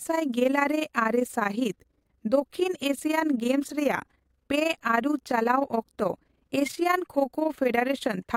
ᱜᱮᱞᱟᱨᱮ ᱟᱨᱮ ᱥᱟᱹᱦᱤᱛ, ᱫᱚᱠᱠᱷᱤᱱ ᱮᱥᱤᱭᱟᱱ ᱜᱮᱢᱥ ᱨᱮᱭᱟᱜ ᱯᱮ ᱟᱹᱨᱩ ᱪᱟᱞᱟᱣ ᱚᱠᱛᱚ ᱮᱥᱤᱭᱟᱱ ᱠᱷᱳ ᱠᱷᱳ ᱯᱷᱮᱰᱟᱨᱮᱥᱚᱱ